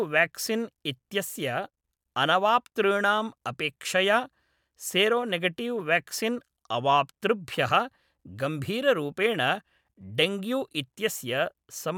vaccine इत्यस्य अनवाप्तॄणाम् अपेक्षया सेरोनेगेटिव् वाक्सिन् अवाप्तृभ्यः गम्भीररूपेण डेङ्ग्यू इत्यस्य